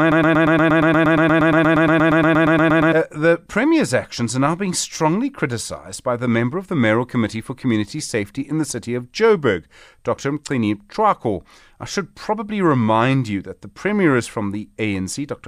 Uh, the Premier's actions are now being strongly criticised by the member of the Mayoral Committee for Community Safety in the city of Joburg, Dr. Mgcini Tshwaku. I should probably remind you that the Premier is from the ANC, Dr.